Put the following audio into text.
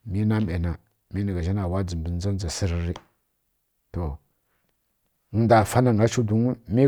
mi na ˈmai na mi nǝ gha zha na wa dzǝmbi ndza ndza sǝrri ndwa nfa nanga shǝ mbǝ ghǝntǝnu don mi